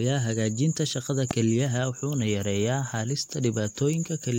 caawiyaa hagaajinta shaqada kelyaha wuxuuna yareeyaa halista dhibaatooyinka